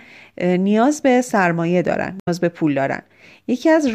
نیاز به سرمایه دارن نیاز به پول دارن یکی از